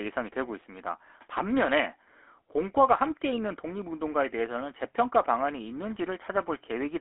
예상이 되고 있습니다. 반면에 공과가 함께 있는 독립운동가에 대해서는 재평가 방안이 있는지를 찾아볼 계획이다라고